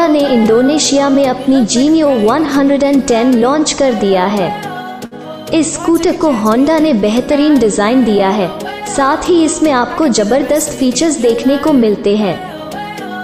ने इंडोनेशिया में अपनी जीनियो 110 लॉन्च कर दिया है इस स्कूटर को होंडा ने बेहतरीन डिजाइन दिया है साथ ही इसमें आपको जबरदस्त फीचर्स देखने को मिलते हैं